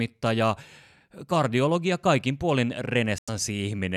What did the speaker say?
kardiologia kaikin puolin renessanssi-ihminen.